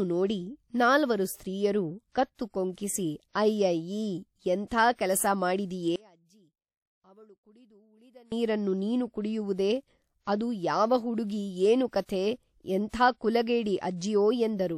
ನೋಡಿ ನಾಲ್ವರು ಸ್ತ್ರೀಯರೂ ಕತ್ತು ಕೊಂಕಿಸಿ ಅಯ್ಯ ಯ್ಯೀ ಎಂಥಾ ಕೇಲಸ ಮಾಡಿದೆಯೇ ಅಜ್ಜೀ ಅವಳು ಕುಡಿದು ಉಳಿದ ನೀರನ್ನು ನೀನು ಕುಡಿಯುವುದೇ ಅದು ಯಾವ ಹುಡುಗಿ ಏನು ಕಥೆ ಎಂಥಾ ಕುಲಗೇಡಿ ಅಜ್ಜಿಯೋ ಎಂದರು